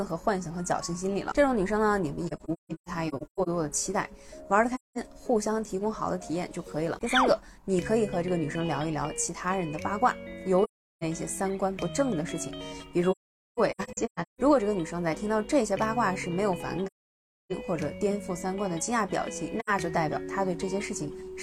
何幻想和侥幸心理了。这种女生呢，你们也不必对她有过多的期待，玩的开心，互相提供好的体验就可以了。第三个，你可以和这个女生聊一聊其他人的八卦。尤那些三观不正的事情，比如啊出轨啊接盘呐。如果这个女生在听到这些八卦时没有反惊或者颠覆三观的惊讶表情，那就代表她对这些事情是